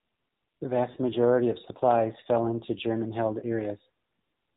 The vast majority of supplies fell into German-held areas.